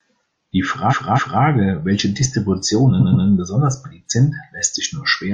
Die Frage, welche Distributionen besonders beliebt sind, lässt sich nur schwer